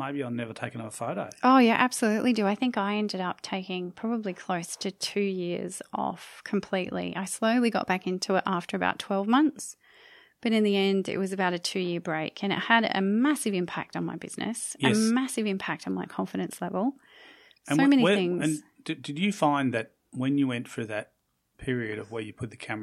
maybe I'll never take another photo. Oh, yeah, absolutely do. I think I ended up taking probably close to two years off completely. I slowly got back into it after about 12 months. But in the end, it was about a two year break and it had a massive impact on my business, yes. a massive impact on my confidence level. And so wh- many where, things. And did, did you find that when you went through that period of where you put the camera